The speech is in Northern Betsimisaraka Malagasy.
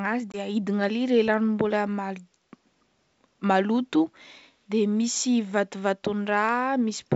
azy, de ahidigna ary le rano mbola mal- maloto de misy vatovaton-draha misy